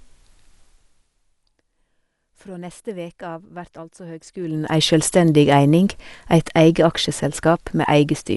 Frå neste veke av vert altså høgskulen ei sjølvstendig eining, eit eige aksjeselskap med eige